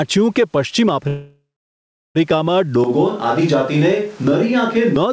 વાંચ્યું કે પશ્ચિમ આફ્રિકામાં ડોગોન આદિજાતિને નરી આંખે ન